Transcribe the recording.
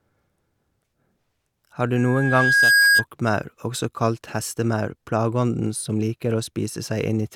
Har du noen gang sett stokkmaur, også kalt hestemaur, plageånden som liker å spise seg inn i